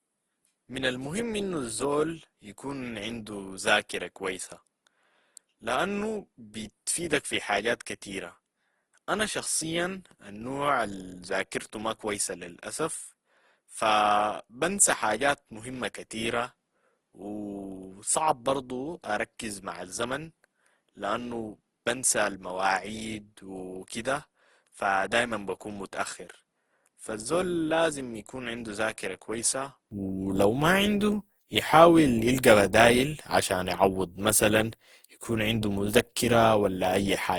من المهم إنو الزول يكون عندو زاكرة كويسة، لأنو بيتفيدك في حاجات كتيرة، أنا شخصياً النوع الزاكرتو ما كويسة للأسف، فبنسى حاجات مهمة كتيرة و صعب برضو أركز مع الزمن لأنو بنسى المواعيد وكده فدايماً بكون متأخر، فالزول لازم يكون عندو زاكرة كويسة و لو ما عندو يحاول يلقى بدايل عشان يعوض مثلا يكون عندو مذكرة ولا أي حاجة.